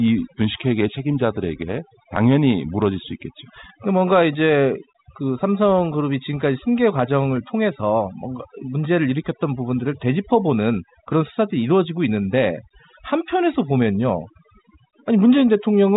이 분식회계 책임자들에게 당연히 물어질 수 있겠죠. 그 뭔가 이제 그 삼성그룹이 지금까지 승계 과정을 통해서 뭔가 문제를 일으켰던 부분들을 되짚어보는 그런 수사들이 이루어지고 있는데 한편에서 보면요. 아니 문재인 대통령은